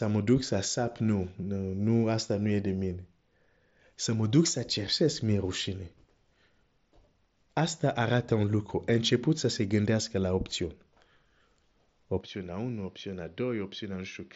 mă duc să sap, nu, nu, nu, asta nu e de mine. Să mă duc să cerșesc mie rușine. Asta arată un lucru, început să se gândească la opțiuni. Opțiunea 1, opțiunea 2, opțiunea nu știu